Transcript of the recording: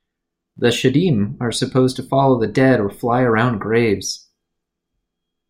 The "shedim" are supposed to follow the dead or fly around graves.